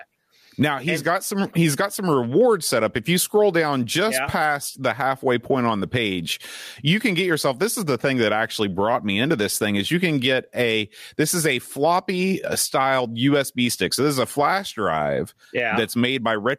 Now he's and, got some he's got some rewards set up. If you scroll down just yeah. past the halfway point on the page, you can get yourself this is the thing that actually brought me into this thing is you can get a this is a floppy uh, styled USB stick. So this is a flash drive yeah. that's made by Retro